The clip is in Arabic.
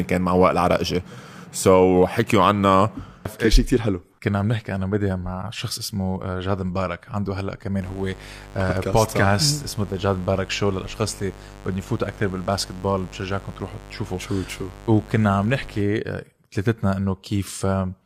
كان مع وائل عرقجي سو so, حكيوا عنا إيه، شيء كثير حلو كنا عم نحكي انا بدي مع شخص اسمه آه، جاد مبارك عنده هلا كمان هو بودكاست آه، اسمه ذا جاد مبارك شو للاشخاص اللي بدهم يفوتوا اكثر بالباسكت بول بشجعكم تروحوا تشوفوا شو شو وكنا عم نحكي آه، ثلاثتنا انه كيف